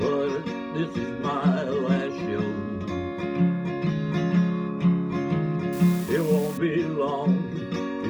but this is my last show. It won't be long